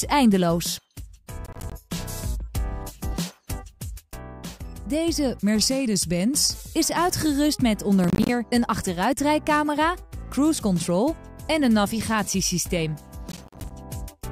eindeloos. Deze Mercedes-Benz is uitgerust met onder meer een achteruitrijcamera, cruise control en een navigatiesysteem.